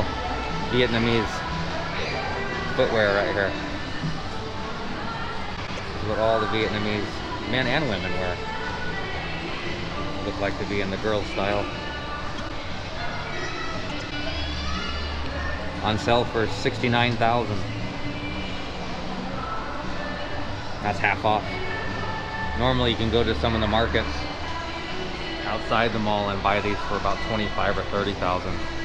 Vietnamese footwear right here what all the Vietnamese men and women wear. Look like to be in the girl style. On sale for 69000 That's half off. Normally you can go to some of the markets outside the mall and buy these for about 25 or 30,000.